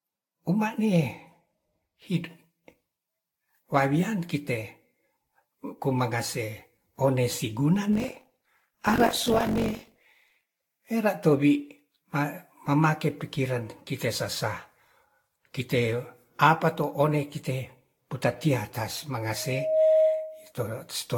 ema nie hudup wawian kite ku mangase one sigunane ara sua'ne era towi ma mamake pikiran kita sasakite apa to one kite putar tiatas mangase